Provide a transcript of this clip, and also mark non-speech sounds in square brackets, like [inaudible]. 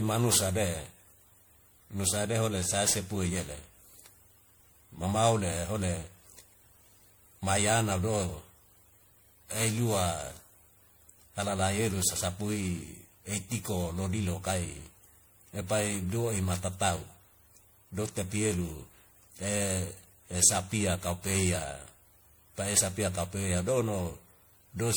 ma nusa behe, nusa beho le sa sepu yele mamau le hole mayana dow. Ei lua ala la yelu sasapui ei tiko nodi lokai epai do ima tatal dok tapi yelu [hesitation] sapia kau pei [hesitation] pa e'sapia yadono